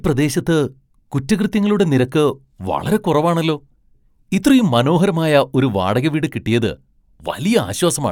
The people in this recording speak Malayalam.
പ്രദേശത്ത് കുറ്റകൃത്യങ്ങളുടെ നിരക്ക് വളരെ കുറവാണല്ലോ! ഇത്രയും മനോഹരമായ ഒരു വാടക വീട് കിട്ടിയത് വലിയ ആശ്വാസമാണ്.